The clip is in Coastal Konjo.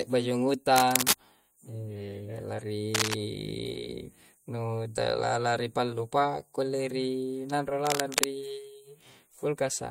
rie' bajungutang nu ri na tala ripallu pa, kulle rinarro lalarang ri kulkasa.